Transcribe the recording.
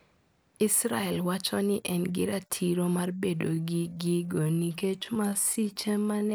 Israel wacho ni en gi ratiro mar bedo gi gigo nikech masiche ma